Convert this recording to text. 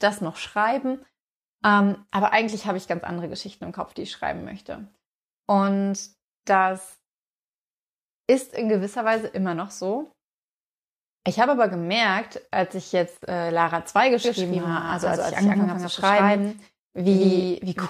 das noch schreiben. Ähm, aber eigentlich habe ich ganz andere Geschichten im Kopf, die ich schreiben möchte. Und das ist in gewisser Weise immer noch so. Ich habe aber gemerkt, als ich jetzt äh, Lara 2 geschrieben habe, also als ich angefangen habe zu schreiben, wie, wie